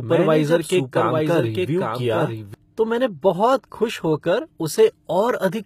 मैंने जब सुपरवाइज़र के काम का रीव्यू किया तो मैंने बहुत खुश होकर उसे और अधिक